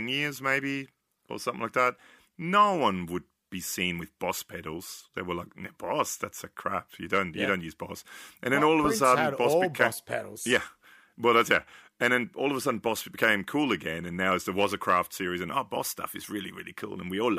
years maybe or something like that. No one would be seen with Boss pedals. They were like, nah, Boss, that's a crap. You don't yeah. you don't use Boss. And then well, all of a sudden, Boss became Boss pedals. Yeah. Well, that's yeah. And then all of a sudden, Boss became cool again, and now there was a craft series, and oh, Boss stuff is really, really cool, and we all